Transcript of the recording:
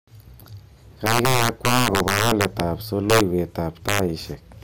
Kaikai akwong akobo walet ab soloiwetab taishek